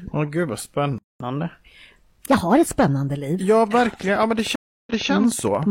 Åh gud vad spännande. Jag har ett spännande liv. Ja, verkligen. Ja, men det känns mm. så.